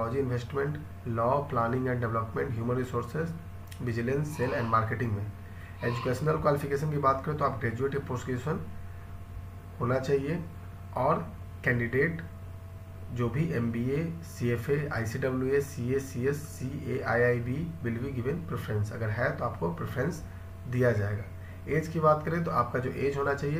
investment law planning and development human resources vigilance sale and marketing में educational qualification की बात करें तो आप ग्रेजुएट या पोस्ट ग्रेजुएशन होना चाहिए और कैंडिडेट जो भी M B A C F A I C W A C A C S C A I I B will be given preference अगर है तो आपको प्रेफरेंस दिया जाएगा एज की बात करें तो आपका जो एज होना चाहिए